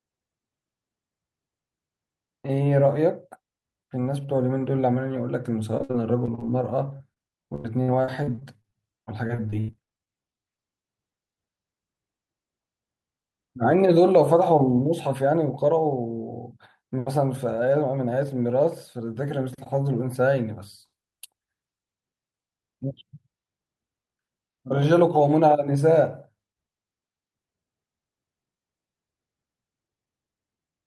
ايه رايك في الناس بتوع اليومين دول اللي عمالين يقول لك المساواه بين الرجل والمراه والاتنين واحد والحاجات دي مع ان دول لو فتحوا المصحف يعني وقرأوا مثلا في آية من آيات الميراث فللذكر مثل حظ الأنثيين بس الرجال قوامون على النساء